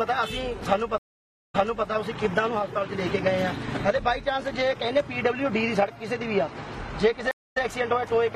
ਪਤਾ ਅਸੀਂ ਸਾਨੂੰ ਪਤਾ ਅਸੀਂ ਕਿੱਦਾਂ ਨੂੰ ਹਸਪਤਾਲ 'ਚ ਲੈ ਕੇ ਗਏ ਆ ਹਲੇ ਬਾਈ ਚਾਂਸ ਜੇ ਕਹਿੰਦੇ ਪੀਡਬਲਯੂਡੀ ਦੀ ਸੜਕ ਕਿਸੇ ਦੀ ਵੀ ਆ ਜੇ ਕਿਸੇ ਐਕਸੀਡੈਂਟ ਹੋਇਆ ਟੋਏ